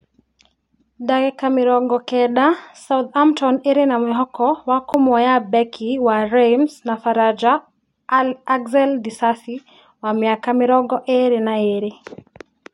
(dagĩka mĩrongo kenda) Southampton ĩrĩ na mwĩhoko wa kũmuoya Beki wa Reims na baraja Axel Disasi, wa mĩaka mĩrongo ĩĩrĩ na ĩĩrĩ